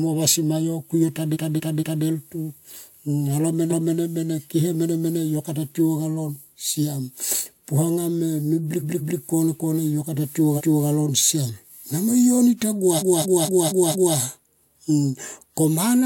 vasima yo ku yo ta deltu. Tomene mene kene yo kata tiou anga lon anga lon anga me blik kone kome slam namo yo ni ta gua ko mana